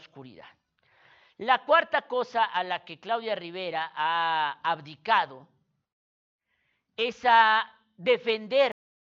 oscuridad. La cuarta cosa a la que Claudia Rivera ha abdicado es a defender